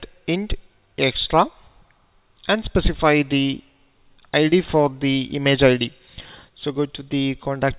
int extra and specify the ID for the image ID. So go to the contact